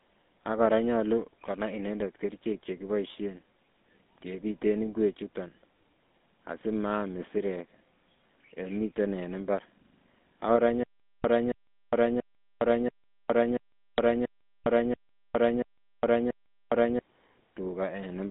Ak kora nyolu konai inendet kerichek chekiboisien kebiten ngwek chuton asimaam isirek yemiten en mbar ak kora konyolu tuga en